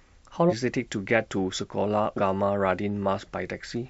How Does IT Take to get to Sekolah Ugama Radin Mas By Taxi